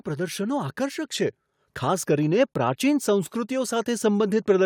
પ્રદર્શનો આકર્ષક છે, ખાસ કરીને પ્રાચીન સંસ્કૃતિઓ સાથે સંબંધિત